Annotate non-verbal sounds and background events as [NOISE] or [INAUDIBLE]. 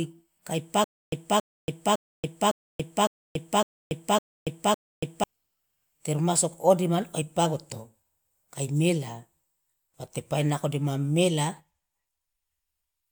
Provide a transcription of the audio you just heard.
kai pagoto termasuk ode mane lo kai pagoto kai mela [UNINTELLIGIBLE] dema mela.